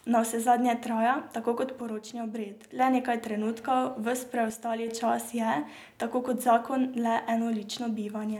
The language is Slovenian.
Navsezadnje traja, tako kot poročni obred, le nekaj trenutkov, ves preostali čas je, tako kot zakon, le enolično bivanje.